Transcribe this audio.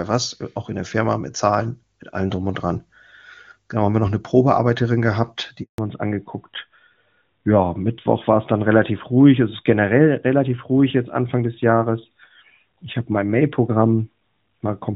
was, auch in der Firma mit Zahlen, mit allem drum und dran. Dann haben wir noch eine Probearbeiterin gehabt, die wir uns angeguckt. Ja, Mittwoch war es dann relativ ruhig, es ist generell relativ ruhig jetzt Anfang des Jahres. Ich habe mein Mail-Programm mal